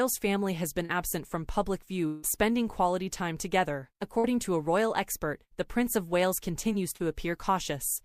family has been absent from public view, spending quality time together. According to a royal expert, the Prince of Wales continues to appear cautious.